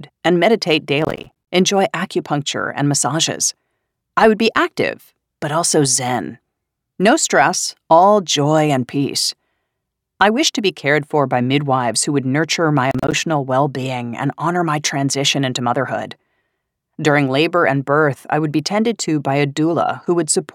and meditate daily, enjoy acupuncture and massages. I would be active, but also zen. No stress, all joy and peace. I wished to be cared for by midwives who would nurture my emotional well being and honor my transition into motherhood. During labor and birth, I would be tended to by a doula who would support